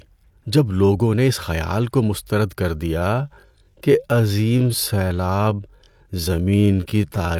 جب لوگوں نے اس خیال کو مسترد کر دیا کہ عظیم سیلاب زمین کی